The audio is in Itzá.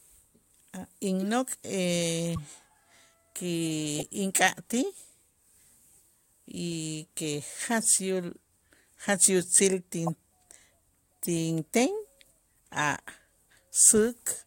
A' innok' ki ink'atij y que jach yul jach yutzil ti- ti inten a' säk